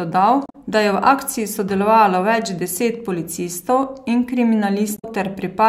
dodal, da je v akciji sodelovalo več deset policistov in kriminalistov ter